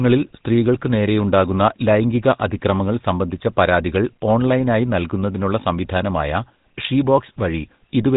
സ്ത്രീകൾക്ക് നേരെയുണ്ടാകുന്ന ലൈംഗിക അതിക്രമങ്ങൾ സംബന്ധിച്ച പരാതികൾ ഓൺലൈനായി നല്കുന്നതിനുള്ള സംവിധാനമായ ഷീബോക്സ് വഴി ഇതുവരെ